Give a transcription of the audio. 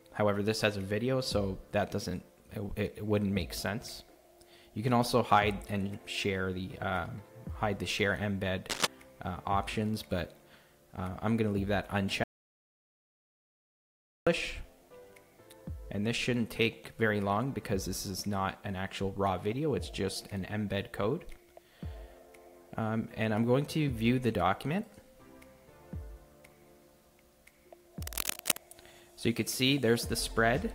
However, this has a video, so that doesn't, it, it wouldn't make sense. You can also hide and share the, uh, hide the share embed uh, options, but uh, I'm going to leave that unchecked. publish. And this shouldn't take very long because this is not an actual raw video, it's just an embed code. Um, and I'm going to view the document. So you can see there's the spread,